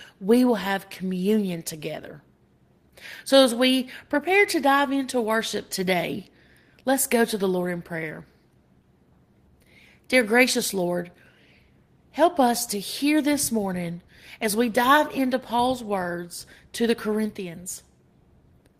we will have communion together. So, as we prepare to dive into worship today, let's go to the Lord in prayer. Dear gracious Lord, help us to hear this morning as we dive into Paul's words to the Corinthians.